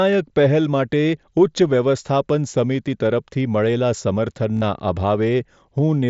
પહેલ માટે ઉચ્ચ વ્યવસ્થાપન સમિતિ તરફથી મળેલા સમર્થનના અભાવે હું